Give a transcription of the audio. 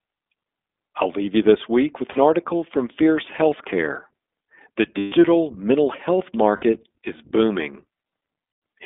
I'll leave you this week with article from Fierce Healthcare. The digital mental health market is booming.